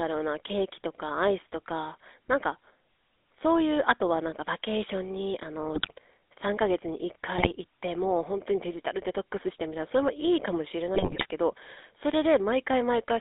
だろうなケーキとかアイスとかなんかそういうあとはなんかバケーションにあの3ヶ月に1回行ってもう本当にデジタルデトックスしてみたいなそれもいいかもしれないんですけどそれで毎回毎回